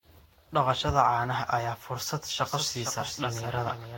Dhaqashada caanaha ayaa fursad shaqo siisa dhalinyarada.